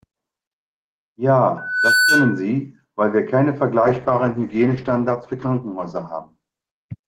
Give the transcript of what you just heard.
Ja, das können sie, weil wir keine vergleichbaren Hygienestandards für Krankenhäuser haben.